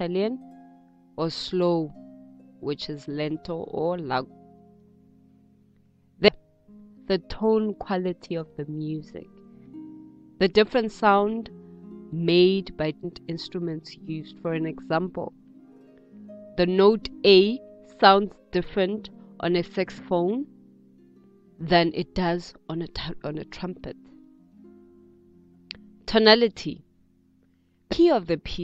Italian, or slow which is lento or largo. Then the tone quality of the music, the different sound made by different instruments used. For an example, the note A sounds different on a saxophone than it does on a, on a trumpet. Tonality key of the piece